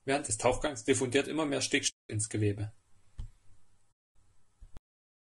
Während des Tauchgangs diffundiert immer mehr Stickstoff ins Gewebe.